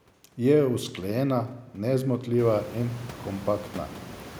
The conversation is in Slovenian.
Je usklajena, nezmotljiva in kompaktna.